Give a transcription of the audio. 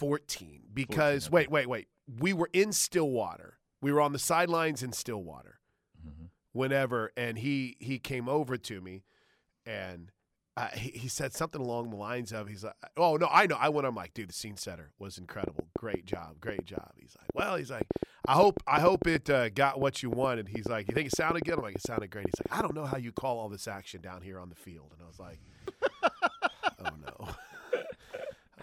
14 because 14, okay. wait, wait, wait. We were in Stillwater. We were on the sidelines in Stillwater. Mm-hmm. Whenever and he he came over to me and uh, he, he, said something along the lines of he's like oh no i know i went i'm like dude the scene setter was incredible great job great job he's like well he's like i hope i hope it uh, got what you wanted he's like you think it sounded good i'm like it sounded great he's like i don't know how you call all this action down here on the field and i was like oh no,